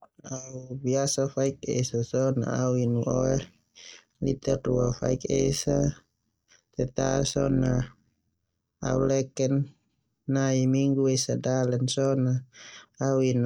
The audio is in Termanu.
Au biasa faik esa sona au inu inu oe liter dua, leken. Nai minggu esa dalek so na au inu